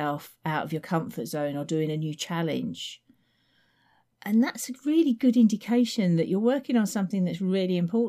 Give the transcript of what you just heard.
yourself out of your comfort zone or doing a new challenge. And that's a really good indication that you're working on something that's really important